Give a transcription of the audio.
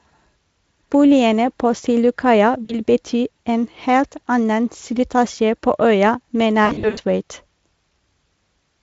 Boligene på Silokaia vil bety en helt annen slitasje på øya, mener Jortveit.